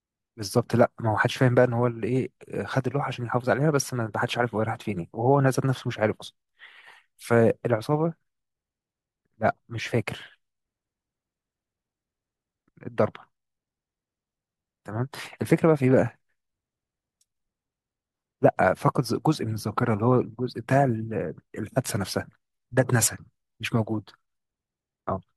بالظبط لا ما هو حدش فاهم بقى ان هو اللي ايه خد اللوحه عشان يحافظ عليها بس ما حدش عارف هو راحت فين إيه. وهو نزل نفسه مش عارف فالعصابه لا مش فاكر الضربه تمام الفكره بقى في ايه بقى لا فقد ز- جزء من الذاكره اللي هو الجزء بتاع ال- الحادثه نفسها ده اتنسى مش موجود اه